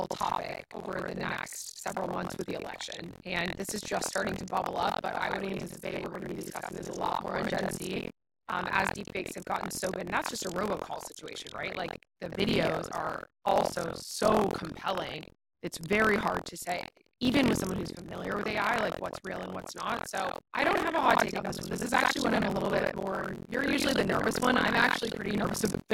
topic over the next several months with the election. And this is just starting to bubble up, but I would anticipate we're going to be discussing this a lot more on Gen C um, as deepfakes have gotten so good. And that's just a robocall situation, right? Like the videos are also so compelling. It's very hard to say, even with someone who's familiar with AI, like what's real and what's not. So I don't have a hot take on this one. This is actually when I'm a little bit more, you're usually the nervous one. I'm actually pretty nervous about